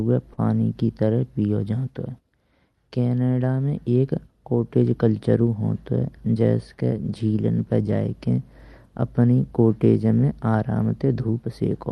पानी की तरह पियो जान्तुये। कनाडा में एक कॉटेज कल्चर होतुये जैस के झीलन पे जायकेइन अपनी कॉटेज पे आराम ते धूप सेक्यो।